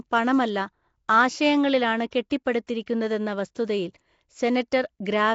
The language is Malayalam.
പണമല്ല, ആശയങ്ങളിലാണ് കെട്ടിപ്പടുത്തിരിക്കുന്നതെന്ന വസ്തുതയിൽ സെനറ്റർ ഗ്രാവൽ